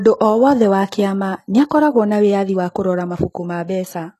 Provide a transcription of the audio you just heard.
o wothe wa kĩama nĩ akoragũo na wĩyathi wa kũrora mabuku ma mbeca.